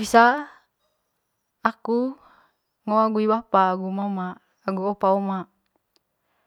pisa aku ngo agu hi bapa agu hi mama agu opa oma